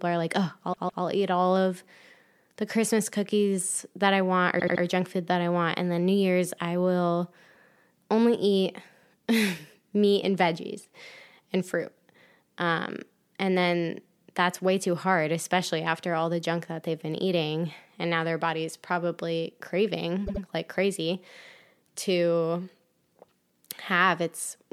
are like, oh, I'll eat all of the Christmas cookies that I want or junk food that I want. And then New Year's, I will only eat meat and veggies and fruit. Um, and then that's way too hard, especially after all the junk that they've been eating. And now their body is probably craving like crazy to have. It's